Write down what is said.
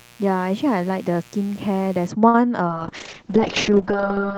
ya actually I like the skincare there's one uh black sugar